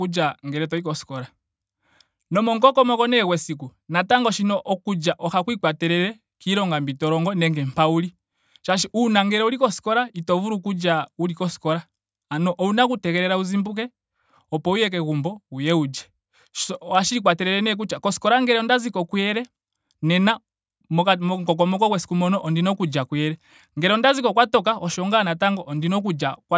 lya ngele toyi koskola. Nomomukokomoko nee gwesiku. natango shino okulya. ohaku ikwatelele kiilonga mbi to longe nenge mpa wuli. Shaashi uuna ngele owuli koskola ito vulu oku lya wuli koskola. ano owuna oku tegelela wu zimbuke opo wuye kegumbo wuye wu lye. Sh- ohahsi ikwatelele nee kutya koskola ngele onda ziko kuyele nena. mokati. momukokomoko gwesiku moka ondina oku lya kuyele. ngele onda ziko ka toka osho ngaa natango ondina oku lya kwa